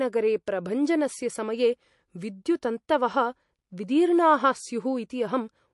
प्रभञ्जनस्य समये विद्युत्तन्तवः विदीर्णाः स्युः इति अहम्